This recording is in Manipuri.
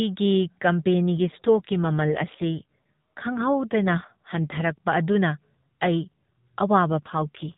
ꯑꯩꯒꯤ ꯀꯝꯄꯦꯅꯤꯒꯤ ꯁ꯭ꯇꯣꯛꯀꯤ ꯃꯃꯜ ꯑꯁꯤ ꯈꯪꯍꯧꯗꯅ ꯍꯟꯊꯔꯛꯄ ꯑꯗꯨꯅ ꯑꯩ ꯑꯋꯥꯕ ꯐꯥꯎꯈꯤ ꯫